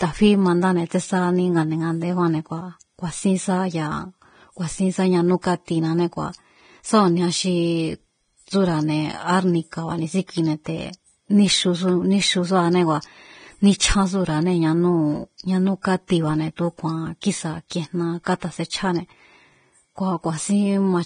ta̱fí mandáne̱ tsén sá ní ngande̱ ngande̱ kua̱ kua̱sín sá ya̱a ku̱a̱sín sá yanú kátinané kua̱ sá ku̱nia xi tsúra̱ne̱ árni̱ka̱ ni̱síkine̱ te̱ níxu, níxusúanée̱ kua̱, níchjánsúra̱ane ñanuu̱ ñanú katiba̱ne̱ tu̱úku̱a̱an kísa̱ kijna kátasechjáne̱. Kua̱ ku̱a̱sín